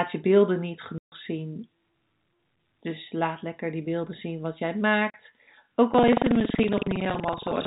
je beelden niet genoeg zien. Dus laat lekker die beelden zien wat jij maakt. Ook al is het misschien nog niet helemaal zoals